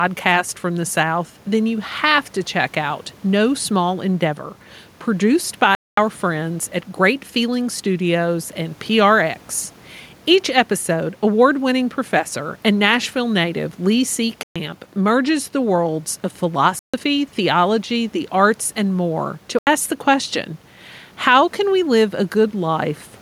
podcast from the South, then you have to check out No Small Endeavor, produced by our friends at Great Feeling Studios and PRX. Each episode, award winning professor and Nashville native Lee C. Camp merges the worlds of philosophy, theology, the arts, and more to ask the question how can we live a good life